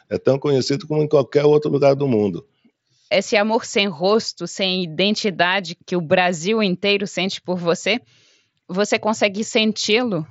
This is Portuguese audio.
é tão conhecido como em qualquer outro lugar do mundo. Esse amor sem rosto, sem identidade que o Brasil inteiro sente por você, você consegue senti-lo?